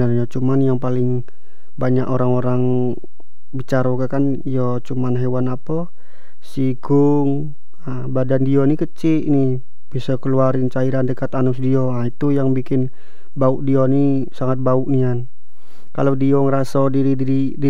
nyo cuman yang paling banyak orang- orang bicaro kek kan yo cuman hewan apo, sikung ha badan dio ni kecik ni, bisa keluarin cairan dekat anus dio, nah itu yang bikin dio ni sangat bauk nian kalau dio ngeraso diri- diri- diri